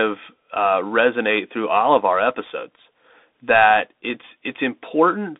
of uh, resonate through all of our episodes. That it's it's important